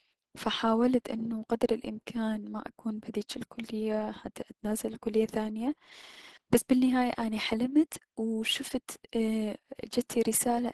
فحاولت قدر الأمكان انو ما اكون بذيج الكلية و حتى اتنازل لكلية ثانية بس بلنهاية اني حلمت و شفت اجتي رسالة